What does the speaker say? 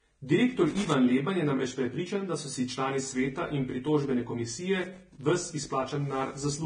Direktor Ivan Leban je namreč prepričan, da so si člani sveta in pritožbene komisije ves izplačan denar